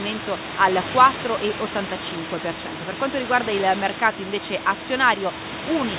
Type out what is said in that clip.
rendimento al 4,85%. Per quanto riguarda il mercato invece azionario, unica